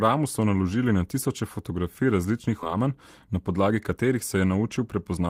Programu so naložili na tisoče fotografij različnih znamenj, na podlagi katerih se je naučil prepoznavati